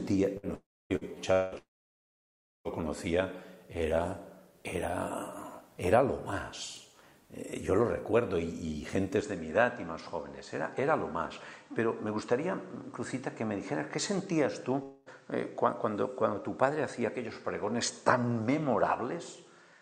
sentía? Bueno, tío Chato conocía, era, era lo más. Eh, yo lo recuerdo, y, gentes de mi edad y más jóvenes, era, era lo más. Pero me gustaría, Crucita, que me dijeras, ¿qué sentías tú eh, cuando, cuando tu padre hacía aquellos pregones tan memorables? de